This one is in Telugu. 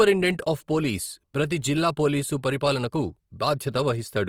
సూపరింటెండెంట్ ఆఫ్ పోలీస్ ప్రతి జిల్లా పోలీసు పరిపాలనకు బాధ్యత వహిస్తాడు.